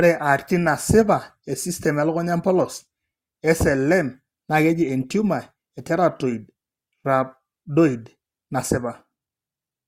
Ore RT naata esistem elukunya empolos (SLM) naa keji entumor eteratoid rhabdoide nasipa.